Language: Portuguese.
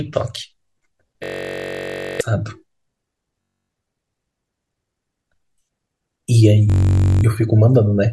TikTok. É engraçado. E aí, eu fico mandando, né?